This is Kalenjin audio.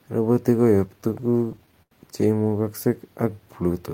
roboti koyop tuguk cheimugoksek ab bluetooth